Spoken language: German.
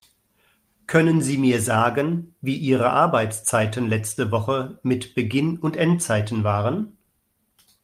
Können sie mir sagen, wir ihre Arbeitszeiten letzte Woche mit Beginn und Endzeiten waren?